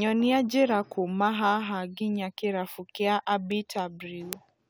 nyonia njiĩra kuuma haha nginya kirabu kia abita brew